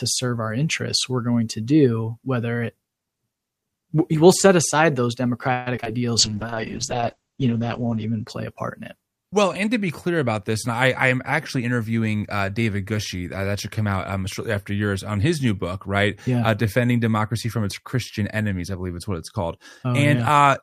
serve our interests we're going to do whether it we'll set aside those democratic ideals and values that you know that won't even play a part in it well, and to be clear about this, and I, I am actually interviewing uh, David Gushee uh, that should come out um, shortly after yours on his new book, right? Yeah. Uh, Defending Democracy from Its Christian Enemies, I believe it's what it's called. Oh, and yeah. Uh,